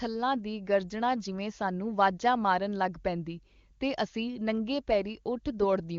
ਛੱਲਾਂ ਦੀ ਗਰਜਣਾ ਜਿਵੇਂ ਸਾਨੂੰ ਵਾਜਾਂ ਮਾਰਨ ਲਗ ਪੇਂਦੀ, ਤੇ ਅਸੀਂ ਨੰਗੇ ਪੇਰੀਂ ਉਠ ਦੌੜਦਿਓ.